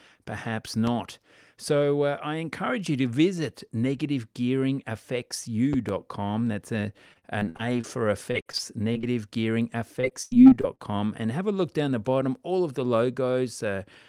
perhaps not. So uh, I encourage you to visit negativegearingaffectsyou.com. That's a, an A for effects, negativegearingaffectsyou.com, and have a look down the bottom. All of the logos are,